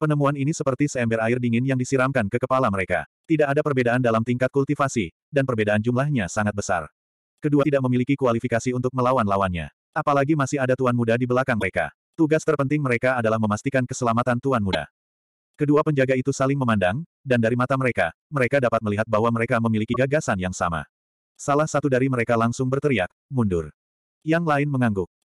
Penemuan ini seperti seember air dingin yang disiramkan ke kepala mereka. Tidak ada perbedaan dalam tingkat kultivasi, dan perbedaan jumlahnya sangat besar. Keduanya tidak memiliki kualifikasi untuk melawan lawannya. Apalagi masih ada tuan muda di belakang mereka. Tugas terpenting mereka adalah memastikan keselamatan tuan muda. Kedua penjaga itu saling memandang, dan dari mata mereka, mereka dapat melihat bahwa mereka memiliki gagasan yang sama. Salah satu dari mereka langsung berteriak, mundur. Yang lain mengangguk.